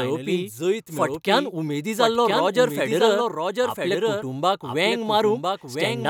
फायनलींत जैत मेळोवपी फटक्यान उमेदी जाल्लो रॉजर फेडरर आपल्या कुटुंबाक वेंग